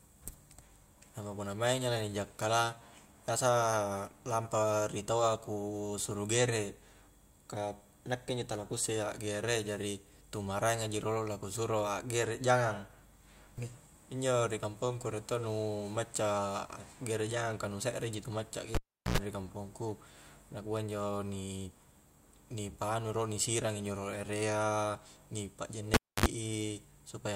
nampa punna maing injo la ni jakkala biasa lampa ri taua ku suru gerek ka nakke injo tala ku usse akgere jari tu maraenga ji rolo la ku suro akgere jangang injo ri kampongku riek todo nu macca akgere jangang, ka nu sekre ji tu macca akgere ri kampong ku nakua injo ni-ni pa anu ro ni sirangi injo rolo erea, ni pa'jenneki i supaya